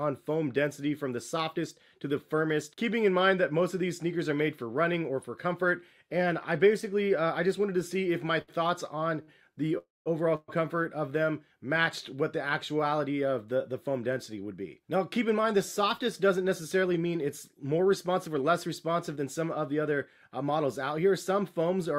on foam density from the softest to the firmest, keeping in mind that most of these sneakers are made for running or for comfort. And I basically, uh, I just wanted to see if my thoughts on the overall comfort of them matched what the actuality of the, the foam density would be. Now, keep in mind the softest doesn't necessarily mean it's more responsive or less responsive than some of the other uh, models out here. Some foams are